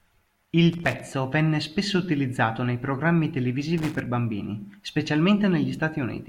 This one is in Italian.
Il pezzo venne spesso utilizzato nei programmi televisivi per bambini specialmente negli Stati Uniti.